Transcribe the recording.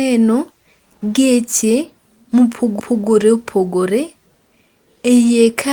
aneno geche mopogore opogore ,e iye